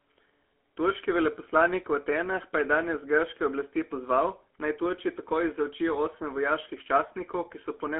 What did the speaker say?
Turški veleposlanik v Atenah pa je danes grške oblasti pozval, naj Turčiji takoj izročijo osem vojaških častnikov, ki so po